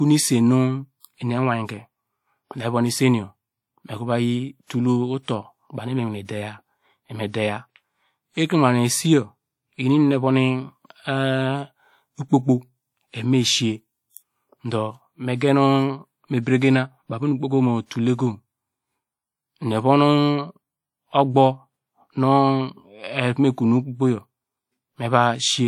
konu esen na eni eweike me vonu esen yor me vayl tul tur, inu eni me wene der eni me der, ekenu ogbanke esiyo oyi inum nor evo ikp po evo me siye, do me breyena bavo nu okpo kpo mu tulekom, eni evom ugbo nu evo me kon okpo pko yor me vaasi